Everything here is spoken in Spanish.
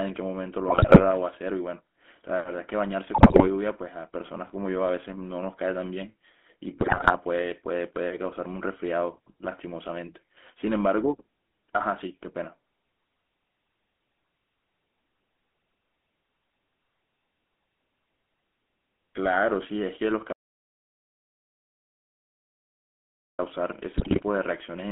en qué momento lo agarra el aguacero y bueno, la verdad es que bañarse con agua lluvia, pues a personas como yo a veces no nos cae tan bien y pues, ajá, puede, puede, puede causarme un resfriado, lastimosamente. Sin embargo, ajá, sí, qué pena. Claro, sí, es que los cambios causar ese tipo de reacciones en